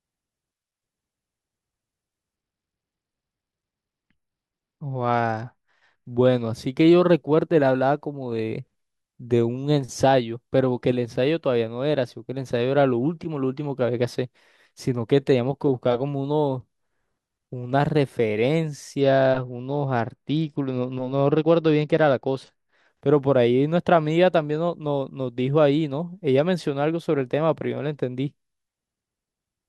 Guau. Bueno, así que yo recuerdo, él hablaba como de, de un ensayo, pero que el ensayo todavía no era, sino que el ensayo era lo último, lo último que había que hacer, sino que teníamos que buscar como unos, unas referencias, unos artículos, no, no, no recuerdo bien qué era la cosa, pero por ahí nuestra amiga también no, no- nos dijo ahí, ¿no? Ella mencionó algo sobre el tema, pero yo no lo entendí.